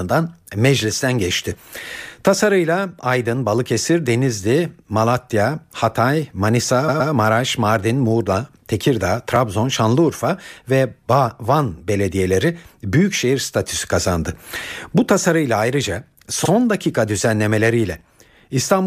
ardından meclisten geçti. Tasarıyla Aydın, Balıkesir, Denizli, Malatya, Hatay, Manisa, Maraş, Mardin, Muğla, Tekirdağ, Trabzon, Şanlıurfa ve Van belediyeleri büyükşehir statüsü kazandı. Bu tasarıyla ayrıca son dakika düzenlemeleriyle İstanbul